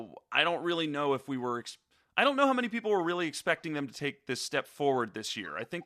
I don't really know if we were. Ex- I don't know how many people were really expecting them to take this step forward this year. I think